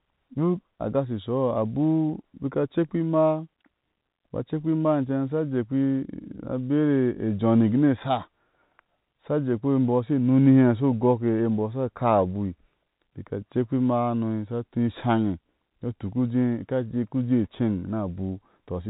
duk a ka shi shɔ uhɔ abu bika cekpe ima, iceŋ asha jekpi, a beri e ijoni ni esha, asha jekpi bre e imbɔɔa goke e imbɔɔ asha kaa a abu a bik a cekpihe ima hano asha túi ishaŋe, iyɔ tuk uku jé uku jé eceŋ ni a abu tɔ a shi